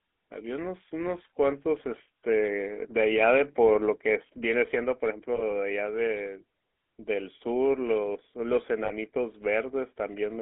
Había unos unos cuantos este de allá de por lo que es- viene siendo, por ejemplo, de allá de del sur, los los Enanitos Verdes también me